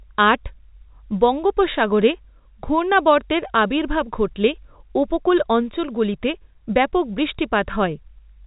আট। বঙ্গোপসাগরে ঘূর্ণাবর্তের আবির্ভাব ঘটলে উপকূল অঞলগুলিতে ব্যাপক বৃষ্টিপাত হয়।